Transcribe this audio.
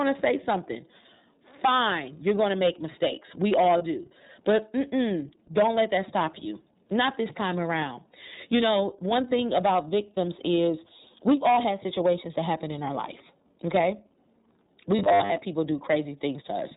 to say something. Fine. You're going to make mistakes. We all do. But don't let that stop you. Not this time around. You know, one thing about victims is we've all had situations that happen in our life. Okay? We've all had people do crazy things to us.